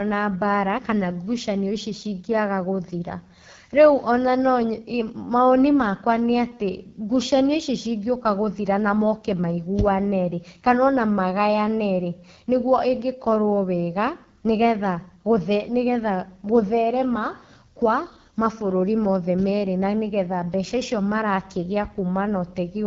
na mbara kana ngucanio ici cingiaga gũthira, rĩu ona nonye, mawoni makwa nĩ atĩ ngucanio ici cingĩũka gũthira na moko maiguwanerĩ, kana ona magayanerĩ, nĩguo ĩngĩkorwo wega, nĩ getha nĩ getha gũtherema kwa mabũrũri mothe merĩ na nĩgetha mbeca icio marakĩgia kuma na ũtegi